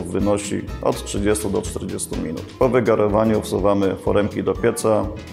wynosi od 30 do 40 minut. Po wygarowaniu wsuwamy foremki do pieca